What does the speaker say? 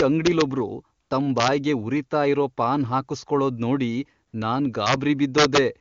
ಅಂಗ್ಡಿಲೊಬ್ರು ತಮ್ ಬಾಯ್ಗೆ ಉರಿತಾ ಇರೋ ಪಾನ್ ಹಾಕುಸ್ಕೊಳೋದ್ ನೋಡಿ ನಾನ್ ಗಾಬ್ರಿ ಬಿದ್ದೋದೆ..